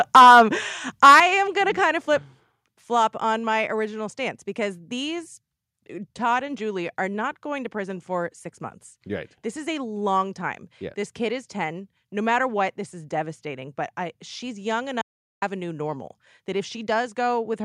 I am gonna kind of flip flop on my original stance because these Todd and Julie are not going to prison for six months. Right. This is a long time. Yeah. This kid is 10. No matter what, this is devastating. But I, she's young enough have a new normal. That if she does go with